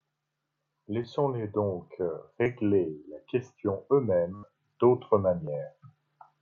Laissons-les donc régler la question eux-mêmes d'autres manières.